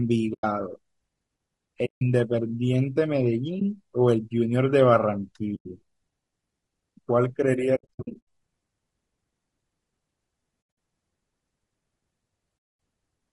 Envigado, el Independiente Medellín o el Junior de Barranquilla. ¿Cuál creerías tú